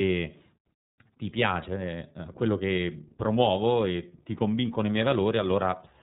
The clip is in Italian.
se ti piace quello che promuovo e ti convincono i miei valori allora